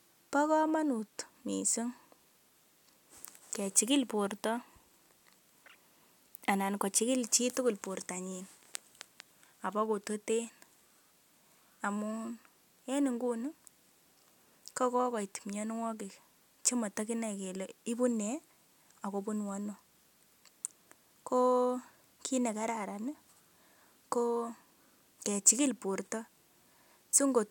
Bo komonut mising kechikil borto anan kochigil chi tugl bortanyin abakototen amun en nguni ko kogoit mianwogik che moto kinae kele ibune ago bunu ano. Ko kit ne kararan ko kechigil borto